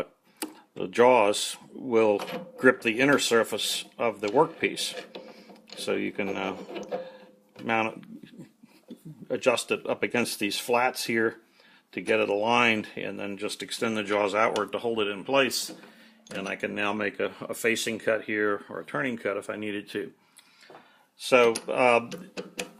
the jaws will grip the inner surface of the workpiece so you can uh, mount it, adjust it up against these flats here to get it aligned and then just extend the jaws outward to hold it in place and I can now make a, a, facing cut here or a turning cut if I needed to. So uh,